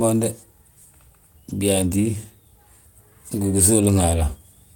Ŧuunbonde, biyaanti, ngi gisówlin haala.